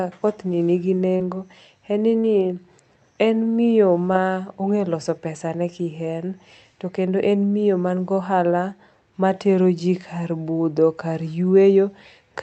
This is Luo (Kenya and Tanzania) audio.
Akoth ni nigi nengo en ni en miyo ma ong'e loso pesane kien. Kendo en miyo man gi ohala ma tero ji kar budho, kar yueyo